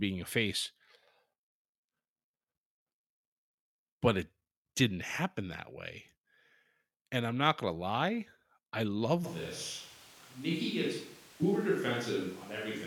being a face. But it didn't happen that way. And I'm not going to lie, I love this. Nikki gets uber defensive on everything